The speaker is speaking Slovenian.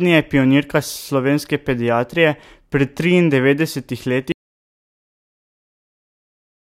je pionirka slovenske pediatrije pri triindevetdesetih letih